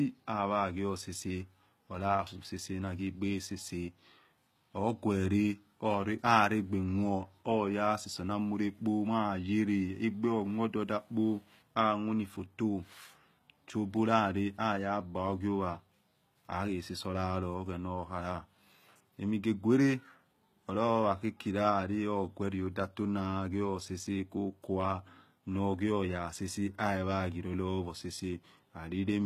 mayakhiolisese hulahukhi sese na khigbe sese oguere malegbe khuorlo huya sese namule kpo mayare egbe okwnu orduda kpo akwnuni photo shobulare ayagbahuoghi owa hahesesolalor oghena okhala amigegwero hulahuwakhokhi lahuguere odato naghio sese kokua noghioya sese ayaghilolowo sese, dahla